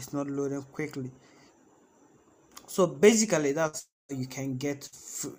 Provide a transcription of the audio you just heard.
is not loading quickly so basically that's you can get